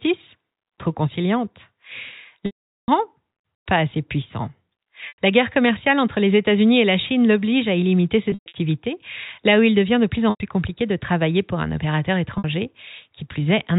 justice trop conciliante. Les concurrents Pas assez puissants. La guerre commerciale entre les États-Unis et la Chine l'oblige à illimiter ses activités, là où il devient de plus en plus compliqué de travailler pour un opérateur étranger, qui plus est un